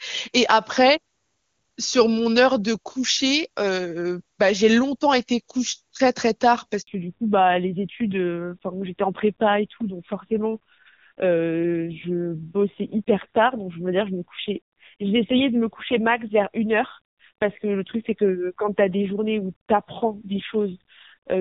et après sur mon heure de coucher euh, bah j'ai longtemps été couche très très tard parce que du coup bah les études euh, enfin j'étais en prépa et tout donc forcément euh, je bossais hyper tard, donc je veux dire, je me couchais. J'essayais de me coucher max vers une heure, parce que le truc, c'est que quand t'as des journées où t'apprends des choses euh,